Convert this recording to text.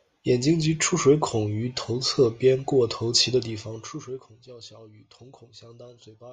眼睛及出水孔于头侧边过头鳍的地方，出水孔较小，与瞳孔相当，嘴巴